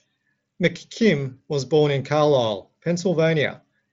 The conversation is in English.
McKim was born in Carlisle, Pennsylvania,